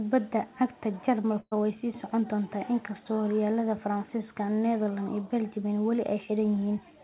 Kubadda cagta Jarmalku way sii socon doontaa inkasta oo horyaalada Faransiiska, Netherland iyo Belgian ay wali xidhan yihiin.